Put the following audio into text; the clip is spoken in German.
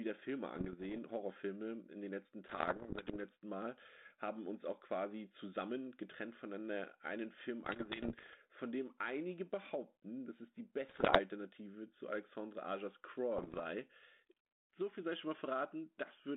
wieder Filme angesehen, Horrorfilme in den letzten Tagen, seit dem letzten Mal, haben uns auch quasi zusammen getrennt voneinander einen Film angesehen, von dem einige behaupten, dass es die bessere Alternative zu Alexandre Ajas Crawl sei, so viel sei schon mal verraten. Das würde